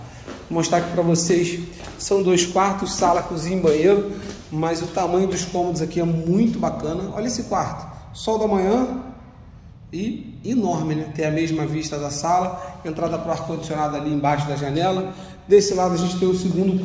Vou mostrar aqui para vocês, são dois quartos, sala, cozinha e banheiro, mas o tamanho dos cômodos aqui é muito bacana. Olha esse quarto, sol da manhã, e enorme, né? Tem a mesma vista da sala, entrada para o ar-condicionado ali embaixo da janela. Desse lado a gente tem o segundo